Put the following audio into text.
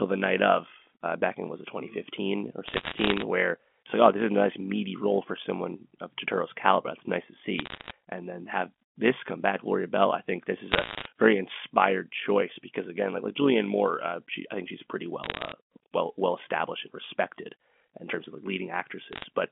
until the night of uh, back in was it 2015 or 16 where it's like, oh, this is a nice meaty role for someone of Turturro's caliber. That's nice to see, and then have this come back, Gloria Bell. I think this is a very inspired choice because again, like, like Julianne Moore, uh, she I think she's pretty well uh, well well established and respected in terms of like leading actresses. But